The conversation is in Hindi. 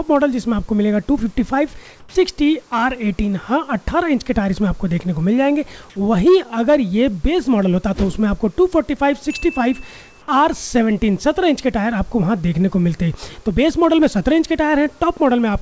टॉप मॉडल जिसमें आपको मिलेगा 255 आर एटीन हाँ अट्ठारह इंच के टायर इसमें आपको देखने को मिल जाएंगे वहीं अगर ये बेस मॉडल होता तो उसमें आपको 245 फाइव आर सेवनटीन सत्रह इंच के टायर आपको वहाँ देखने को मिलते हैं तो बेस मॉडल में सत्रह इंच के टायर हैं टॉप मॉडल में आपको